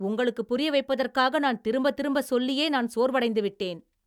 உங்களுக்குப் புரிய வைப்பதற்காக நான் திரும்பத் திரும்ப சொல்லியே நான் சோர்வடைந்து விட்டேன்.